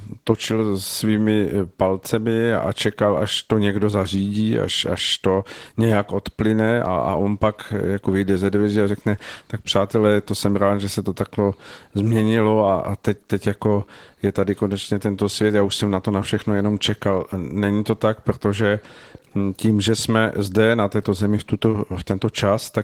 točil svými palcemi a čekal, až to někdo zařídí, až, až to nějak odplyne a, a on pak jako vyjde ze dveří a řekne, tak přátelé, to jsem rád, že se to takhle změnilo a, a teď, teď jako je tady konečně tento svět, já už jsem na to na všechno jenom čekal. Není to tak, protože tím, že jsme zde na této zemi v, tuto, v tento čas, tak